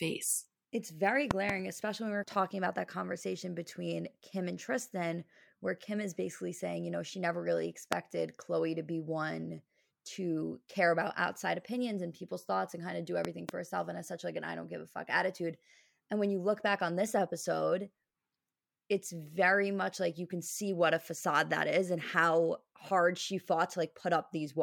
face. It's very glaring, especially when we are talking about that conversation between Kim and Tristan, where Kim is basically saying, you know, she never really expected Khloé to be one to care about outside opinions and people's thoughts and kind of do everything for herself and has such like an I don't give a fuck attitude. And when you look back on this episode, it's very much like you can see what a facade that is and how hard she fought to like put up these